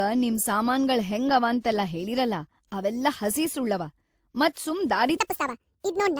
ನಿಮ್‌ ಸಾಮಾನ್ಗಳ್‌ ಹೆಂಗ ಅವಾಂತೆಲ್ಲಾ ಹೇಳೀರಲಾ ಅವೆಲ್ಲಾ ಹಸಿ ಸುಳ್ಳವ ಮತ್‌ ಸುಮ್ ದಾರಿ ತಪ್ಪಸ್ತಾವ, ಇದ್ನೋಡ್